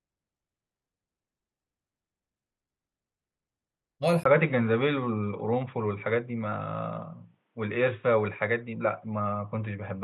اه الحاجات الجنزبيل والقرنفل والحاجات دي ما والقرفة والحاجات دي لا ما كنتش بحبها